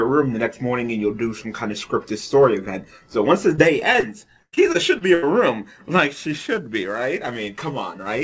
room the next morning and you'll do some kind of scripted story event. So once the day ends, Akiza should be in a room. Like, she should be, right? I mean, come on, right?